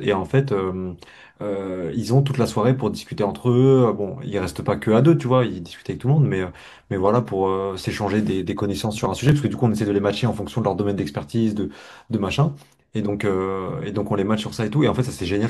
et en fait euh, euh, ils ont toute la soirée pour discuter entre eux. Bon, ils restent pas que à deux, tu vois, ils discutent avec tout le monde, mais, euh, mais voilà, pour euh, s'échanger des, des connaissances sur un sujet, parce que du coup on essaie de les matcher en fonction de leur domaine d'expertise, de, de machin. Et donc, euh, et donc on les match sur ça et tout. Et en fait, ça c'est génial